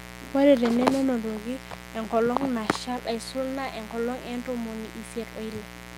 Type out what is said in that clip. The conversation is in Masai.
Ore tene nenotoki enkolong nashal aisul naa enkolong e ntomoni isiet oile.